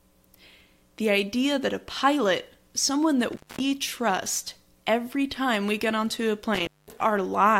The idea that a pilot, someone that we trust every time we get onto a plane our